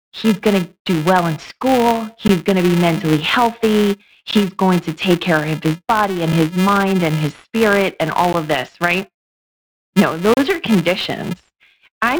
he's going to do well in school. He's going to be mentally healthy. He's going to take care of his body and his mind and his spirit and all of this, right? No, those are conditions. I'm